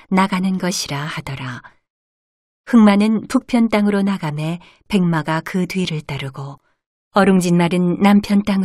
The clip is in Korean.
나가는 것이라 하더라. 흑마는 북편 땅으로 나가매 백마가 그 뒤를 따르고 어룽진 말은 남편 땅으로